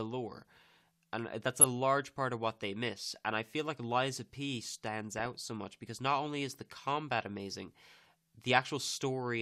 lore and that's a large part of what they miss. And I feel like Lies of P stands out so much because not only is the combat amazing, the actual story